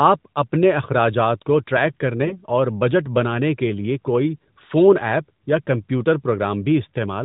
آپ اپنے اخراجات کو ٹریک کرنے اور بجٹ بنانے کے لیے کوئی فون ایپ یا کمپیوٹر پروگرام بھی استعمال